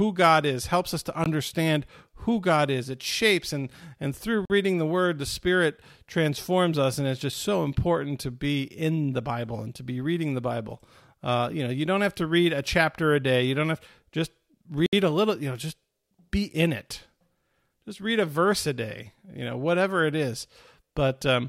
who God is, helps us to understand who God is. It shapes and and through reading the word the spirit transforms us and it's just so important to be in the Bible and to be reading the Bible. Uh, you know, you don't have to read a chapter a day. You don't have to just read a little, you know, just be in it. Just read a verse a day, you know, whatever it is. But um,